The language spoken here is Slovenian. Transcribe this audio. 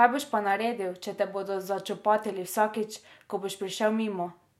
Kaj boš pa naredil, če te bodo začopatili vsakič, ko boš prišel mimo?